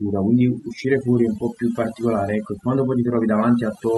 quindi uscire fuori è un po' più particolare, ecco, e quando poi ti trovi davanti a tofu,